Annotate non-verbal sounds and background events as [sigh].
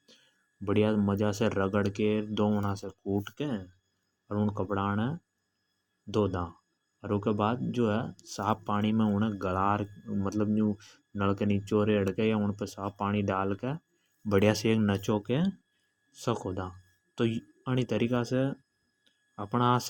बडीआ मजा से रगड़ के। अर धोवणा से कूट के धोदा। अर ऊँके बाद साफ पाणी [noise] मे से निकाल बड़िया सेक नचो के सको दा अण तरीका से अपण हाथ